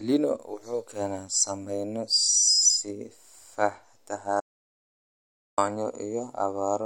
Elnino wuxuu keenaa saameyno sida fatahaado, duufaano iyo abaaro